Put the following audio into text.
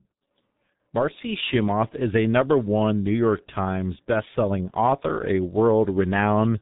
Marcy Shimoff is a number one New York Times best-selling author, a world renowned